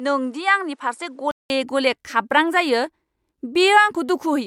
नों दि आंनि फारसे गले गले खाब्रां जायो बेयो आंखौ दुखु होयो।